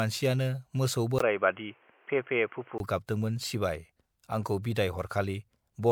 मानसियानो मोसौ बोराय बादि फेफे फुफु गाबदोंमोन सिबाय आंखौ बिदाय हरखालि